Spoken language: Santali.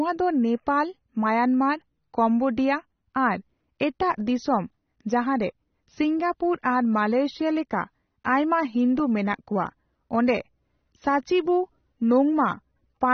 ᱫᱚ ᱱᱮᱯᱟᱞ, ᱢᱟᱭᱟᱱᱢᱟᱨ, ᱠᱚᱢᱵᱳᱰᱤᱭᱟ ᱟᱨ ᱮᱴᱟᱜ ᱫᱤᱥᱚᱢ ᱡᱟᱦᱟᱸᱨᱮ ᱥᱤᱝᱜᱟᱯᱩᱨ ᱟᱨ ᱢᱟᱞᱚᱭᱮᱥᱤᱭᱟ ᱞᱮᱠᱟ ᱟᱭᱢᱟ ᱦᱤᱱᱫᱩ ᱢᱮᱱᱟᱜ ᱠᱚᱣᱟ ᱚᱸᱰᱮ ᱥᱟᱪᱤᱵᱩ ᱱᱳᱝᱢᱟ